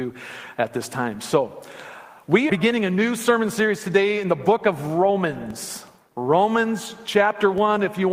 do at this time so we beginning a new sermon series today in the book of romans romans chapter 1 if you